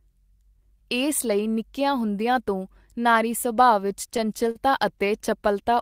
ਏਸ ਲਈ ਨਿੱਕੀਆਂ ਹੁੰਦੀਆਂ ਤੋਂ ਨਾਰੀ-ਸੁਭਾਅ ਵਿਚ ਚੰਚੱਲਤਾ ਅਤੇ ਚਪਲਤਾ